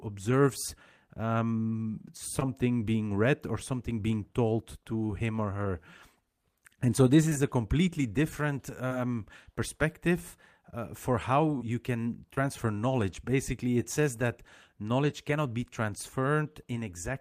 observes um, something being read or something being told to him or her and so this is a completely different um, perspective uh, for how you can transfer knowledge. Basically, it says that knowledge cannot be transferred in exactly